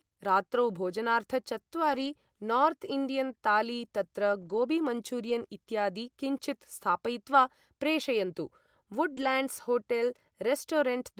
रात्रौ भोजनार्थ चत्वारि नोर्त् इण्डियन् तालि तत्र गोबि मञ्चूरियन् इत्यादि किञ्चित् स्थापयित्वा प्रेषयन्तु वुडलेंड्स् होटेल् रेस्टोरेंट्